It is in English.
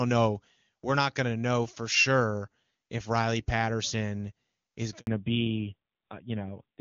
don't know. We're not gonna know for sure if Riley Patterson is gonna be, uh, you know,